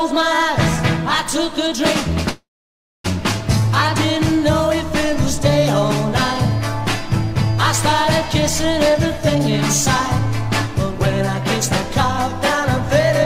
my eyes, I took a drink. I didn't know if it was stay all night. I started kissing everything